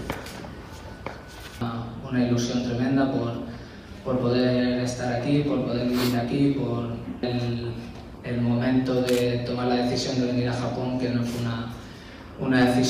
Una ilusión tremenda por por poder estar aquí, por poder vivir aquí, por el, momento de tomar la decisión de venir a Japón, que no fue una, una